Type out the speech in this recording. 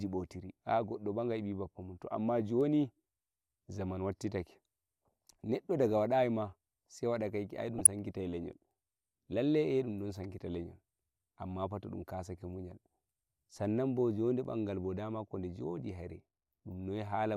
zamani wattitake eh don sakkinai to ammafa anda bo ni har a